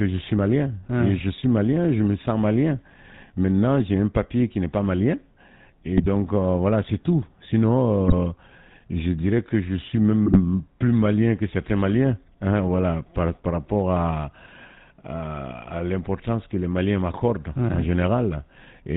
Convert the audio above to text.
je suis malien. Ah. Et je suis malien, je me sens malien. Maintenant, j'ai un papier qui n'est pas malien. Et donc, euh, voilà, c'est tout. Sinon, euh, je dirais que je suis même plus malien que certains Maliens. Hein, voilà, par, rapport à, l'importance que les Maliens m'accordent en général. Et